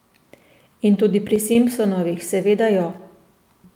In tudi pri Simpsonovih seveda jo.